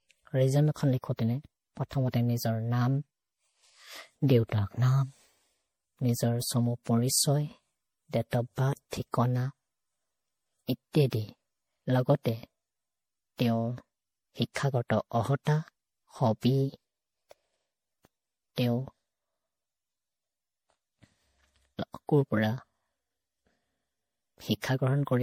रेजमेखन् लिखोतेने, पतमते निजोर् नाम्, देउतक् नाम्, निजोर् सोमो पोरिसोइ, देत बात् थिकोन, इत्ते दि लगोते तेओ हिकगत अहोत, होबि, तेओ लकुर् पुर। हिकगहन् कोरि